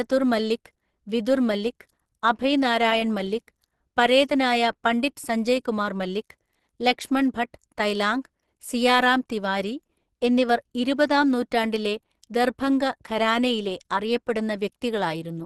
ചതുർ മല്ലിക്, വിദുർ മല്ലിക്, അഭയ് നാരായൺ മല്ലിക്, പരേതനായ പണ്ഡിറ്റ് സഞ്ജയ് കുമാർ മല്ലിക്, ലക്ഷ്മൺ ഭട്ട് തൈലാംഗ്, സിയാറാം തിവാരി എന്നിവർ ഇരുപതാം നൂറ്റാണ്ടിലെ ദർഭംഗ ഘരാനയിലെ അറിയപ്പെടുന്ന വ്യക്തികളായിരുന്നു.